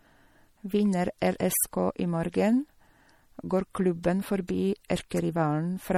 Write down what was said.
Vinner LSK i morgen, går klubben forbi erkerivalen fra